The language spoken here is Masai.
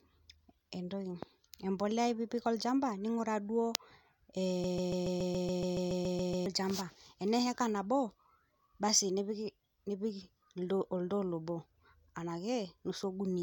empolea piipik olchamba, ning'uraa duo olchamba tenaa eeka nabo oltoo obo anake nusu enguniya,